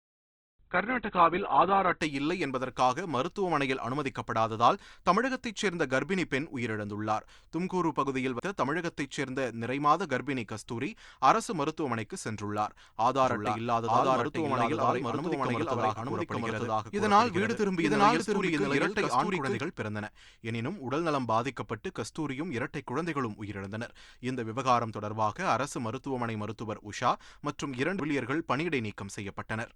கர்நாடகாவில் ஆதார் அட்டை இல்லை என்பதற்காக மருத்துவமனையில் அனுமதிக்கப்படாததால் தமிழகத்தைச் சேர்ந்த கர்ப்பிணி பெண் உயிரிழந்துள்ளார் தும்கூரு பகுதியில் வசித்த தமிழகத்தைச் சேர்ந்த நிறைமாத கர்ப்பிணி கஸ்தூரி அரசு மருத்துவமனைக்கு சென்றுள்ளார் ஆதார் அட்டை இல்லாததால் மருத்துவமனையில் அவரை அனுமதிக்க மறுத்ததாக கூறப்படுகிறது இதனால் வீடு திரும்பிய நிலையில் கஸ்தூரிக்கு இரட்டை ஆண் குழந்தைகள் பிறந்தன எனினும் உடல்நலம் பாதிக்கப்பட்டு கஸ்தூரியும் இரட்டை குழந்தைகளும் உயிரிழந்தனர் இந்த விவகாரம் தொடர்பாக அரசு மருத்துவமனை மருத்துவர் உஷா மற்றும் இரண்டு செவிலியர்கள் பணியிடை நீக்கம் செய்யப்பட்டனர்